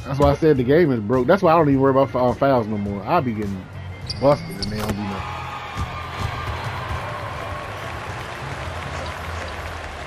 That's why I said the game is broke. That's why I don't even worry about uh, fouls no more. I'll be getting busted and they don't do nothing.